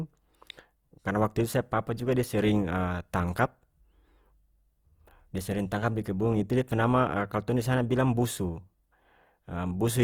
karena waktu itu saya papa juga dia sering tangkap dia sering tangkap dikebun itu dia pe nama kalu tong disana bilang busu busu